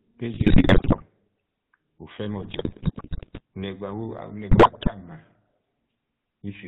be ji ere ga dọng ufẹ mo jẹn ọnẹgwa wu ọnẹgwa aka ama ifit